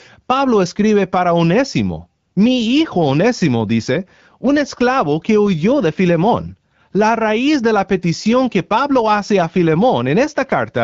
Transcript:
Pablo escribe para Onésimo. Mi hijo Onésimo, dice, un esclavo que huyó de Filemón. La raíz de la petición que Pablo hace a Filemón en esta carta